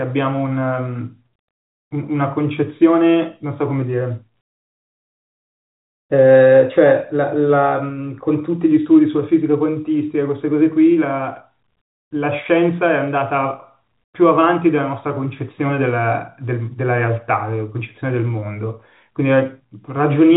abbiamo un, um, un- una concezione, non so come dire, Eh, cioè, la- la, mh, con tutti gli studi sulla fisica quantistica, queste cose qui, la, la scienza è andata più avanti della nostra concezione della, del- della realtà, della concezione del mondo. Quindi eh, ragioniamo